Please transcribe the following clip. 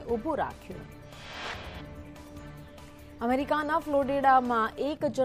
ઊભું રાખ્યું અમેરિકાના ફ્લોરિડામાં એક